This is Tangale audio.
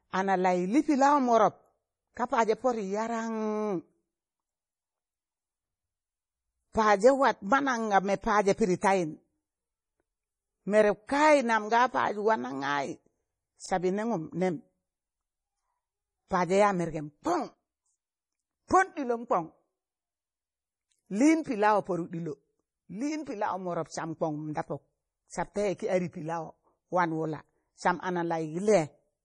ana laị pịị lawaọm wọrọp, ka paazẹ pọdị yarang, paazẹ wat manam ga mẹ paazẹ pịdị tayịn, mẹrụk kayị nam gaa pas wanan gayị, sabị nẹmụm nẹm. Paazẹ yaa mẹrgẹm kon, pọn ɗịlọn kọn, lịịn pịị lawa pọdụk ɗịlọ, lịịn pịị lawọn wọrọp sam kọngụm da pọk, sab taịzẹ kị adị pịị lawọ wan wụla sam ana laị